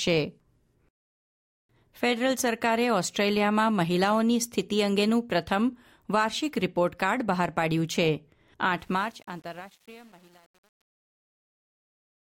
federal સરકારે ઓસ્ટ્રેલિયામાં મહિલાઓની સ્થિતિ અંગેનું પ્રથમ વાર્ષિક રિપોર્ટ કાર્ડ બહાર પાડ્યું છે આઠ માર્ચ આંતરરાષ્ટ્રીય મહિલા દિવસ ઉપક્રમે બહાર